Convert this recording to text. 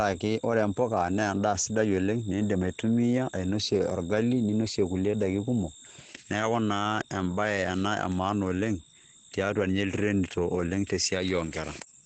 amu ore mpuka naa endaa sidai oleng' niindim aitumia ainosie orgali, ninosie kulie daiki kumok, neeku naa embae ena e maana oleng' tiatua nye ilterinito oleng' te siai o nkera.